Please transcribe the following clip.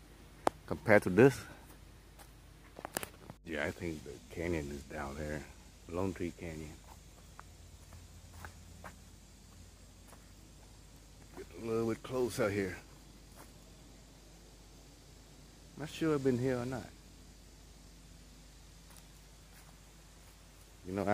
compared to this. Yeah, I think the canyon is down there. Lone Tree Canyon. Get a little bit close out here. Not sure I've been here or not. You know,